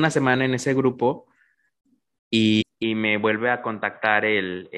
una semana en ese grupo y, me vuelve a contactar el,